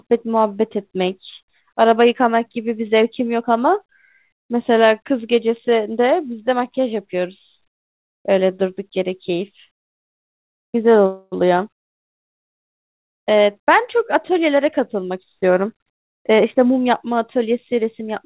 sohbet muhabbet etmek, araba yıkamak gibi bir zevkim yok ama mesela kız gecesinde biz de makyaj yapıyoruz. Öyle durduk yere keyif. Güzel oluyor. Evet, ben çok atölyelere katılmak istiyorum. E, işte mum yapma atölyesi, resim yapma